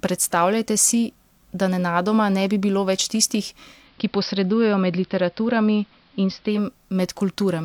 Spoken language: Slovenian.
Predstavljajte si, da nenadoma ne bi bilo več tistih, ki posredujejo med literaturami in s tem med kulturami!